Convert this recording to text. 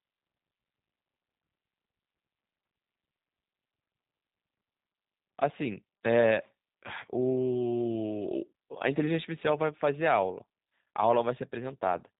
Assim, é, o, a inteligência artificial vai fazer a aula. A aula vai ser apresentada.